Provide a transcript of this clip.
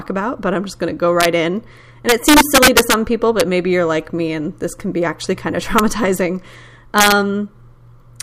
about, but I'm just gonna go right in. And it seems silly to some people, but maybe you're like me, and this can be actually kind of traumatizing. Um,